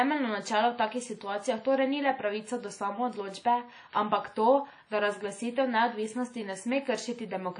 Temeljno načelo v takih situacijah torej ni le pravica do samoodločbe, ampak to, da razglasitev neodvisnosti ne sme kršiti